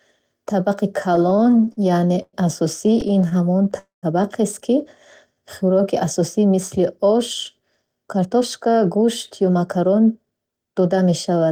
Табақи калон яъне асосӣ — ин ҳамон табақест, ки хӯроки асосӣ мисли ош, картошка, гӯшт ё макарон дода мешавад.